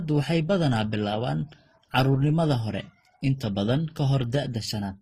waxay badanaa bilaabaan carruurnimada hore, inta badan ka hor da'da shaanad.